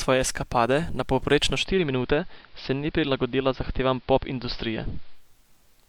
svoje eskapade na povprečno štiri minute, se ni prilagodila zahtevam pop industrije.